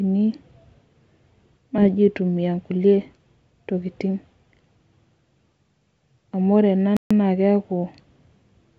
aitumia nkulie tokitin amu ore ena na keaku